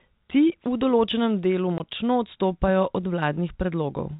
Ti v določenem delu močno odstopajo od vladnih predlogov.